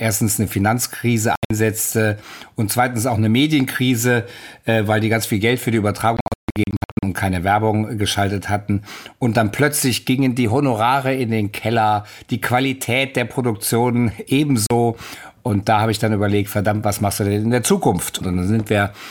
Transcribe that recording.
erstens eine Finanzkrise einsetzte und zweitens auch eine Medienkrise, äh, weil die ganz viel Geld für die Übertragung ausgegeben hatten und keine Werbung geschaltet hatten. Und dann plötzlich gingen die Honorare in den Keller, die Qualität der Produktion ebenso. Und da habe ich dann überlegt, verdammt, was machst du denn in der Zukunft? Und dann sind wir